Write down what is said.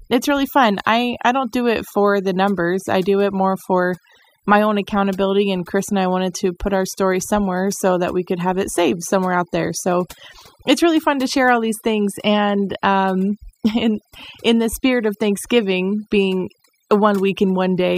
It's really fun. I I don't do it for the numbers. I do it more for my own accountability and Chris and I wanted to put our story somewhere so that we could have it saved somewhere out there. So it's really fun to share all these things and um, in in the spirit of Thanksgiving being one week and one day